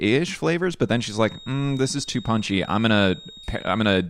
flavors, but then she's like, mm, "This is too punchy. I'm gonna I'm gonna